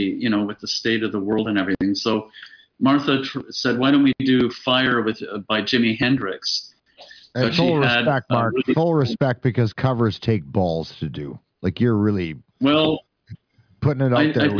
you know, with the state of the world and everything. So Martha said, why don't we do Fire with, uh, by Jimi Hendrix? So full respect, Mark. Really full respect because covers take balls to do. Like you're really well putting it out I, there. I